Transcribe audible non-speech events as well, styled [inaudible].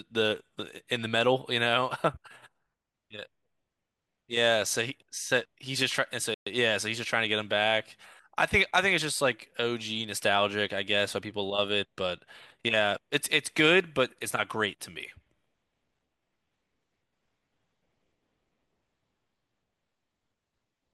the, the in the middle, you know. [laughs] Yeah, yeah. So he so he's just trying. So yeah, so he's just trying to get him back. I think I think it's just like OG nostalgic, I guess, so people love it. But yeah, it's it's good, but it's not great to me.